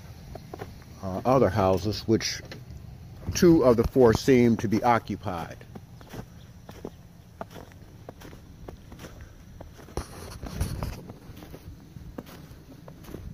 uh, other houses, which two of the four seem to be occupied.